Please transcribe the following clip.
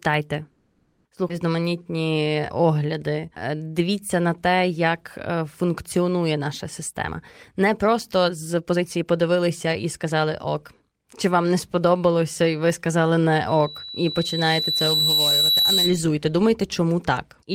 читайте, слухайте різноманітні огляди, е, дивіться на те, як е, функціонує наша система. Не просто з позиції подивилися і сказали ок. Чи вам не сподобалося, і ви сказали не ок, і починаєте це обговорювати? Аналізуйте, думайте, чому так, і